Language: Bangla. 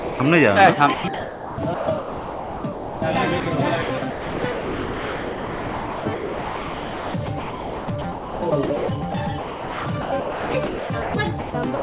সামনে যা সামনে